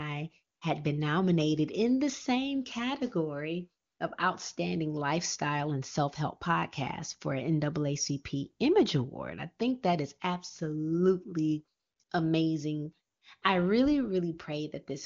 I had been nominated in the same category of Outstanding Lifestyle and Self Help Podcast for an NAACP Image Award? I think that is absolutely amazing. I really, really pray that this